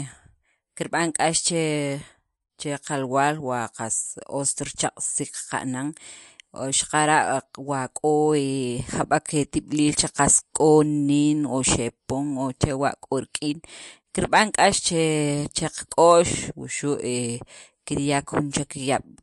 kirb'an k'ax che che qalwaal, wa qast ost richaq'ajsisik kana'n o xaqara' k'o jab'ek tib'iliil che qas k'o niin o xepon o chewa' k'o rik'in kirb'an k'ax che qak'o'x o xu' he kiryak jun chek rab'